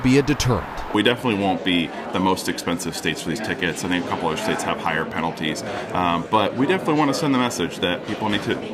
be a deterrent. We definitely won't be the most expensive states for these tickets. I think a couple other states have higher penalties. Um, but we definitely want to send the message that people need to